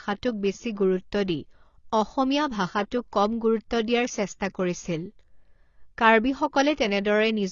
ভাষাটোক বেছি গুৰুত্ব দি অসমীয়া ভাষাটোক কম গুৰুত্ব দিয়াৰ চেষ্টা কৰিছিল কাৰ্বিসকলে তেনেদৰে